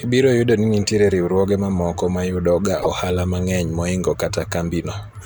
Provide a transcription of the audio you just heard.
ibiro yudo ni nitie riwruoge mamoko mayudo ga ohala mang'eny moingo kata kambi no